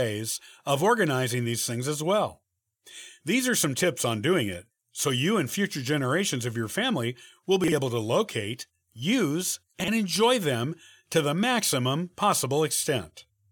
ways of organizing these things as well. These are some tips on doing it so you and future generations of your family will be able to locate, use, and enjoy them to the maximum possible extent.